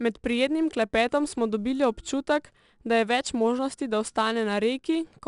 Med prijetnim klepetom smo dobili občutek, da je več možnosti, da ostane na Reki,